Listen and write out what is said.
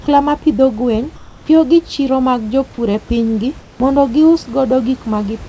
ma pidho gwen tiyo gi chiro mag jopur e pinygi mondo gius godo gik ma